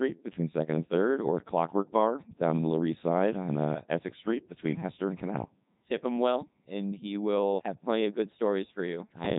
Street between 2nd and 3rd, or at Clockwork Bar down in the Lower East Side on uh, Essex Street between Hester and Canal. Tip him well, and he will have plenty of good stories for you. I'll and...